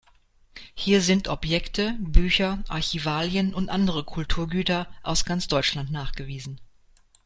Hier sind Objekte, Bücher, Archivalien und andere Kulturgüter aus ganz Deutschland nachgewiesen.